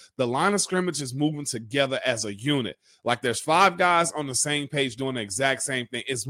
The line of scrimmage is moving together as a unit. Like there's five guys on the same page doing the exact same thing. It's